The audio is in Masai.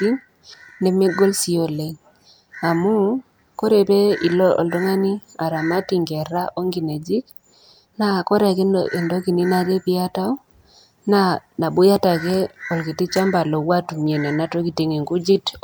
nemegol sii oleng. Amu ore pee ilo oltung'ani aramat inkera o nkinejik naa ore ake entoki ninare piatau naa nabo iata ake olkiti shamba lowuo atumie nena tokitin inkujit